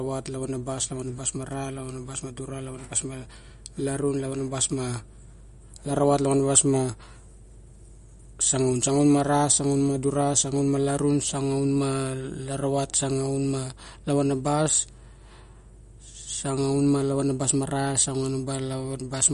laravat lavanabas lavanaba ma ra lavanabas ma dura lavanabas ma larun lavanabas ma laravat lavanabas ma sangaun sangaun ma ra sangaun ma dura sangaun ma laru ma dura ma laravat sangaun ma lavanabas sangaun ma lavanabas ma ra sangaun ma lavanabas